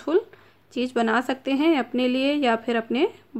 चीज़ बना सकते हैं अपने लिए या फिर अपने